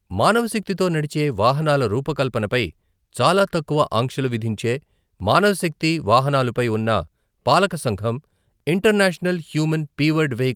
మానవ శక్తితో నడిచే వాహనాల రూపకల్పనపై చాలా తక్కువ ఆంక్షలు విధించే మానవ శక్తి వాహనాలుపై ఉన్న పాలక సంఘం ఇంటర్నేషనల్ హ్యూమన్ పీవర్డ్